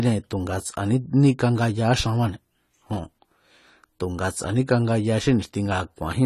tu̱ nga̱tsa̱ní níkangayaá xanbáne̱ jon tu̱ nga̱tsa̱ níkangayaa xí ni̱xti ngaa̱ ku̱a̱njín